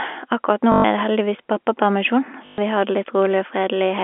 Akkurat nå er det heldigvis pappapermisjon, så vi har det litt rolig og fredelig i